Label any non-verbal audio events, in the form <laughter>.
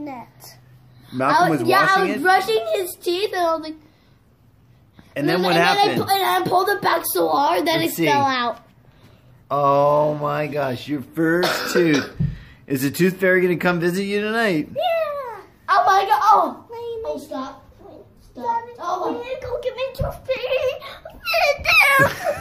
it. Malcolm was, was yeah, washing it? Yeah, I was it? brushing his teeth and all the. like... And then, then what and happened? Then I, and I pulled it back so hard that Let's it see. fell out. Oh my gosh, your first <coughs> tooth. Is the tooth fairy going to come visit you tonight? Yeah. Oh my god. Oh, oh stop. Stop. Oh my